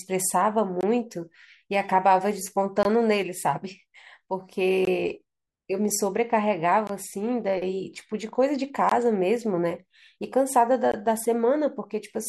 estressava muito e acabava descontando nele, sabe? Porque eu me sobrecarregava assim, daí, tipo, de coisa de casa mesmo, né? E cansada da, da semana, porque, tipo